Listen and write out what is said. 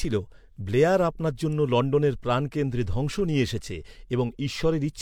ছিলঃ "Blair আপনার জন্য লন্ডনের প্রাণকেন্দ্রে ধ্বংস নিয়ে এসেছে, এবং ঈশ্বরের